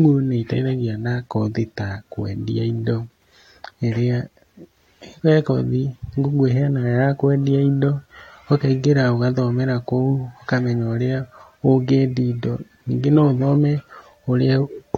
Google nĩ ĩteithagia na kothi ta kũendia indo ĩrĩa- he kothi Google ĩheanaga ya kũendia indo. Ũkaingĩra ũgathomera kũu ũkamenya ũrĩa ũngĩendia indo. Ningĩ no ũthome ũrĩa